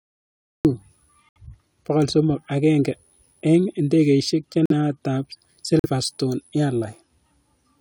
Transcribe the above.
agenge eng' ndegeisiek chenaat ap Slverstone airline.